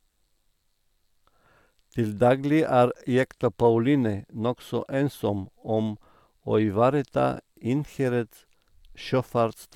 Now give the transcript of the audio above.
Til daglig er jekta "Pauline" nokså ensom om å ivareta Innherreds